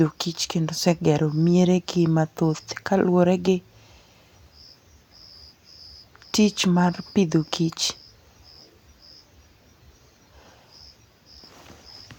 kich kendo osegero mieregi mathoth kaluore gitich mar pitho kich